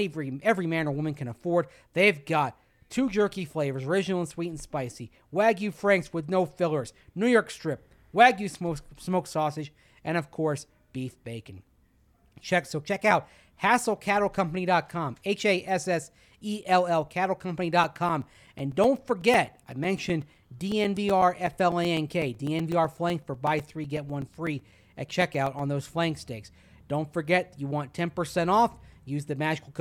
every man or woman can afford. They've got two jerky flavors, original and sweet and spicy. Wagyu Franks with no fillers. New York strip. Wagyu smoked smoke sausage and of course, beef bacon. Check so check out hassellcattlecompany.com, H A S S E L L cattlecompany.com, and don't forget I mentioned DNVR FLANK, DNVR flank for buy 3 get 1 free at checkout on those flank steaks. Don't forget you want 10% off, use the magical